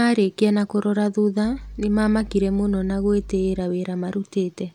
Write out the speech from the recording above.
marĩkia na kũrora thutha, nĩmamakire mũno na gwĩtĩĩra wĩra marutĩte.